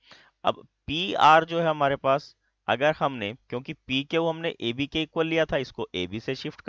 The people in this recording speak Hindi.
अब पी आर जो है हमारे पास अगर हमने क्योंकि पी के हमने ए बी के इक्वल लिया था इसको ए बी से शिफ्ट